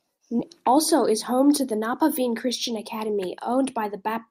also is home to the Napavine Christian Academy owned by the Baptist